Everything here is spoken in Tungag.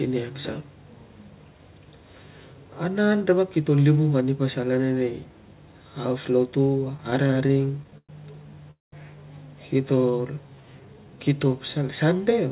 i ang sang. Anangan ri vap kito livuk ani pasal ane nei aus lotu araring. Kito kito pasal sande